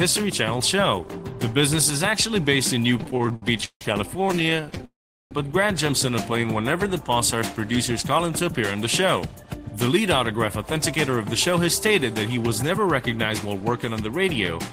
History Channel show. The business is actually based in Newport Beach, California, but Grad jumps on a plane whenever the Stars producers call him to appear on the show. The lead autograph authenticator of the show has stated that he was never recognized while working on the radio,